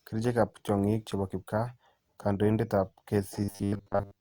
kerichekap tyong'ik chebo kipgaa .kandoindetap kesisyet ak